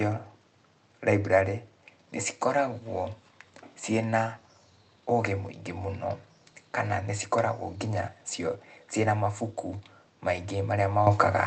[cs library nĩcikoragũo, ciĩna, ũgĩ mũigĩ mũno, kana nĩcikoragũo kinya cio ciĩ na mabuku maingĩ marĩa mokaga